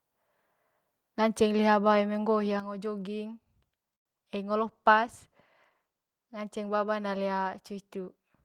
nganceng liha ba eme ngoo hia ngo jogging ngo lopas nganceng ba bana liha acu hitu.